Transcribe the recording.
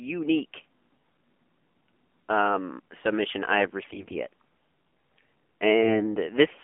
unique um, submission I have received yet. And this is